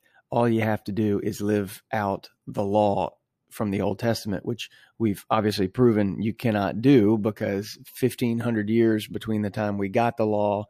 all you have to do is live out the law from the Old Testament, which we've obviously proven you cannot do because 1500 years between the time we got the law